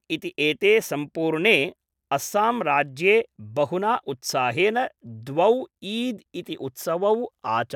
इति एते सम्पूर्णे अस्सामराज्ये बहुना उत्साहेन द्वौ ईद् इति उत्सवौ